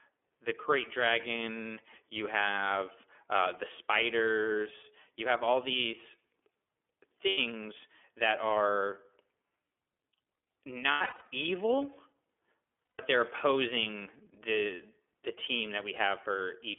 the krayt dragon, you have uh, the spiders, you have all these things that are not evil, but they're opposing the the team that we have for each